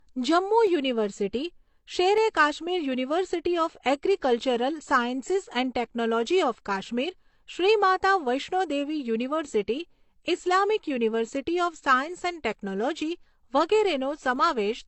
Jammu university, Sher e Kashmir university of agricultural sciences and technology of Kashmir, Shri Mata Vaishnodevi university, Islamic university of science and technology વગેરેનો સમાવેશ